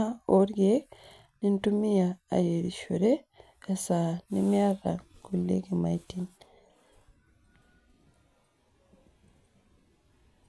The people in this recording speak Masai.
orkeek nintumia ayierishore esaa nimiata inkulie kimaitie.